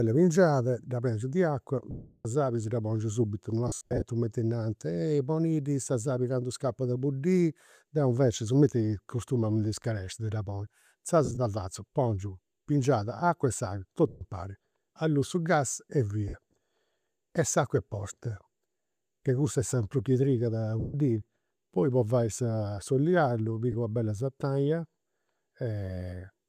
bella pingiada, dda di acua, sali si dda pongiu subitu, non aspetu cumenti nant, e poniddi sa sali candu scapat a buddiri. Deu invecias, cumenti costumu a mi ndi scaresci de dda ponniri, inzaras ita fatzu, pongiu pingiada acua e sali, totu impari, alluu su gas e via. E s'acua est posta, che cussa est sa prus chi trigada a buddiri. Poi po fai s'oll'i allu, pigu una bella sataina e